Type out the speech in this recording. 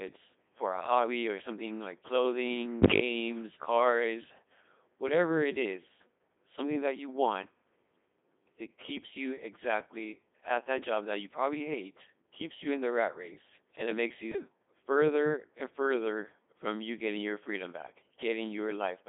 it's for a hobby or something like clothing, games, cars, whatever it is, something that you want it keeps you exactly at that job that you probably hate, keeps you in the rat race, and it makes you further and further from you getting your freedom back, getting your life